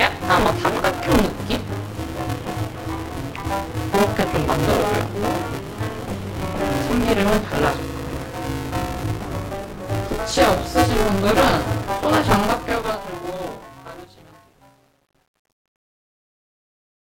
약간 막 삼각형 느낌? 그렇게 좀 만들어줘요. 참기름을 발라줄 거예요. 부치 없으신 분들은 손에 장갑 껴가지고 바르시면 돼요.